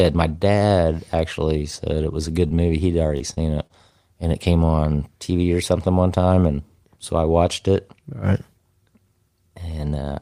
My dad actually said it was a good movie. He'd already seen it, and it came on TV or something one time, and so I watched it. All right and uh,